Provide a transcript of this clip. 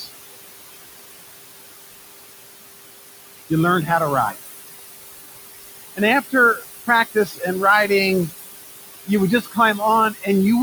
You learned how to write. And after practice and writing, you would just climb on and you